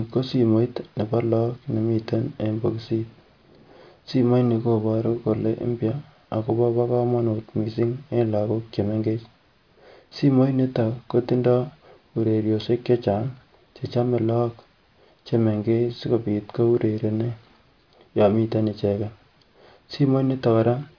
kosimoit nebo look nemiten en bokisit simoit ni koboru kole mpya akobo komonut missing en lagook chemengech simoit niton kotindoo ureriosiek chechang chechome look chemengech sikobiit kourerenen yon miten icheken simoit niton kora